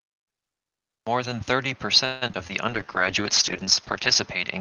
More than thirty percent of the undergraduate students participate in